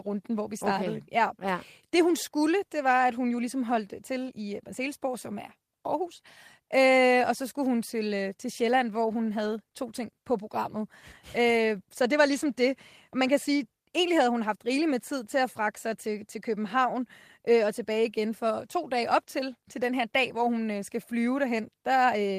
runden, hvor vi startede. Okay. Ja. Ja. Det hun skulle, det var, at hun jo ligesom holdt til i øh, Marcelsborg, som er Aarhus. Øh, og så skulle hun til, øh, til Sjælland, hvor hun havde to ting på programmet. Øh, så det var ligesom det. Man kan sige, Egentlig havde hun haft rigeligt med tid til at frakke sig til, til København øh, og tilbage igen for to dage op til, til den her dag, hvor hun øh, skal flyve derhen. Der øh,